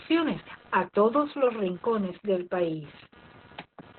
producciones a todos los rincones del país.